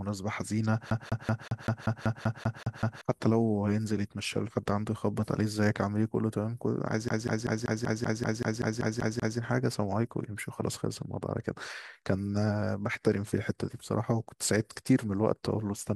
مناسبة حزينة حتى لو هينزل يتمشى لك حد عنده يخبط عليه ازيك عامل ايه كله تمام كله عايزين حاجه سلام عليكم يمشوا خلاص خلص الموضوع على كده كان آه، بحترم في الحته دي بصراحه وكنت ساعات كتير من الوقت اقول له استنى